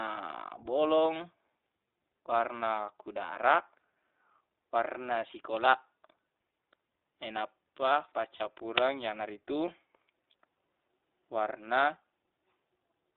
bolong warna kudaraq warna sikolaq nainappa paccappureng yanaritu warna-